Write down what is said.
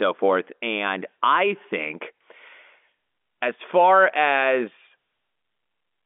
so forth and i think as far as